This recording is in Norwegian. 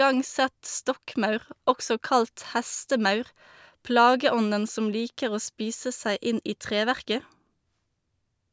gang sett stokkmaur, også kalt hestemaur, plageånden som liker å spise seg inn i treverket?